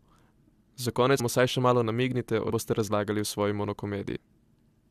Za konec nam vsaj še malo namignite, boste razlagali v svoji monokomediji!